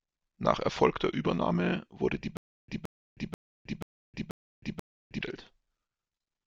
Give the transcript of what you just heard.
Nach erfolgter Übernahme wurde die eingestellt.